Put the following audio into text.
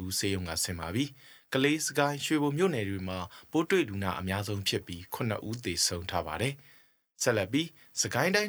ဦးဆေးရုံကဆင်ပါပြီ။ကလေးစကိုင်းရွှေဘုံမြို့နယ်တွေမှာပိုးတွေ့လူနာအများဆုံးဖြစ်ပြီး9ဦးသေဆုံးထားပါတယ်။ဆက်လက်ပြီးစကိုင်းတိုင်